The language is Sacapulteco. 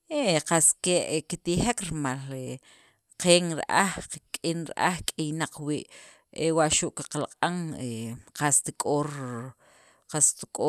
y qas ke' kitijek, rimal qeen ra'aj qak'in ra'aj k'iynaq wii', he wa xu' qaqalaq'an he qast k'or qast k'o